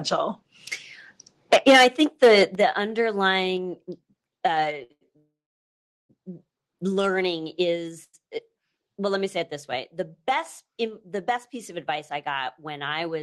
Eh, you know, I think the the underlying uh, learning is eh, well let me say it this way the best in, the best piece of advice i got when i was